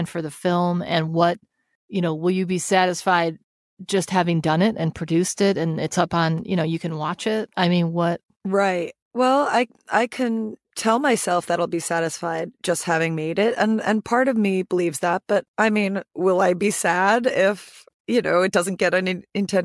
for the film and what you know will you be satisfied just having done it and produced it and it's up on you know you can watch it i mean what right well i i can tell myself that I'll be satisfied just having made it and and part of me believes that but I mean will I be sad if you know it doesn't get any into any